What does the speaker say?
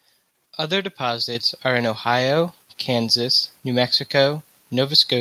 Other deposits are in Ohio, Kansas, New Mexico, Nova